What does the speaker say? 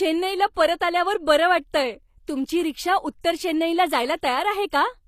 चेन्नईला परत आल्यावर बरं वाटतंय. तुमची रिक्षा उत्तर चेन्नईला जायला तयार आहे का?